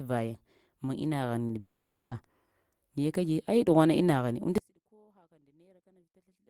təvayiŋ maŋ inaghini naye kəgi ai ɗughwa na inaghini, unnda